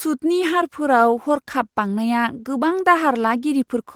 सुतनि हारफोराव हर्खाब बांनाया गोबां दाहार लागिरिफोरखौ